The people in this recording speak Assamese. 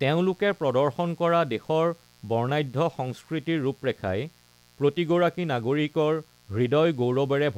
তেওঁলোকে প্ৰদৰ্শন কৰা দেশৰ বৰ্ণাঢ্য সংস্কৃতিৰ ৰূপৰেখাই প্ৰতিগৰাকী নাগৰিকৰ হৃদয় গৌৰৱৰে